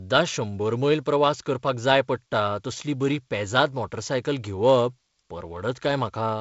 शंबर मैल प्रवास करपाक जाय पडटा तसली बरी पेजाद मोटारसायकल घेवप परवडत काय म्हाका?